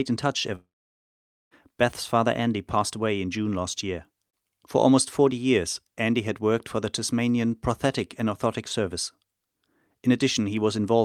in touch ever Beth's father Andy passed away in June last year. For almost 40 years, Andy had worked for the Tasmanian Prosthetic and Orthotic Service. In addition, he was involved